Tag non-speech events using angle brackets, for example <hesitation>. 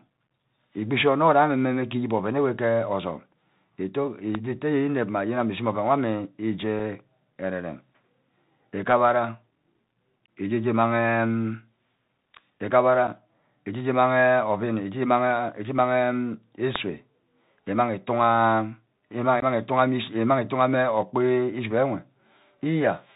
igbi îshi onor wor íre-íyím mme mme oven wor ke osume utte ínepma yene ame ushune mma oven ame uje arerem. îgabara ije-jumahe. îgabara ije ju-mag-he ovini. uju umagha esuah <hesitation> ogkpe ishine we. iyeah